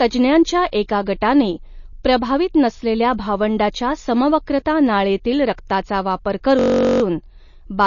तज्ज्ञांच्या एका गटाने, प्रभावित नसलेल्या भावंडाच्या समवक्रता नाळेतील रक्ताचा वापर करून,